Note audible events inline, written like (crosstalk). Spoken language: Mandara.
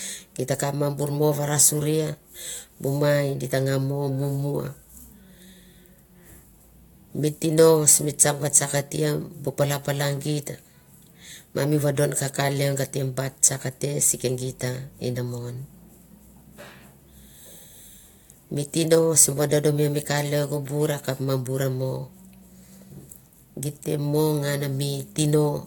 git ta kap bur mo varasuria bu mai di ta nga mo mumua. M tino vatsakatia bu pala pala gita, ma mi vadon kaka lengo a te bait tsak te si ke gita inamon (noise) mi tino simi vadodomi mi ka lengo bure a kap ma bure mo, git te mo ngan mi tino